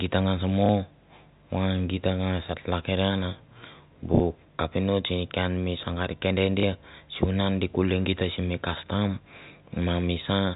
git ngas mo va gi ta ngas hakiran bu kapinots kain mi sangar kende dia sivunan di kuli geit simi kastam ma misa,